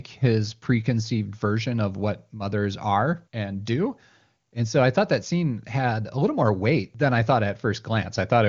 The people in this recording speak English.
his preconceived version of what mothers are and do. And so I thought that scene had a little more weight than I thought at first glance. I thought it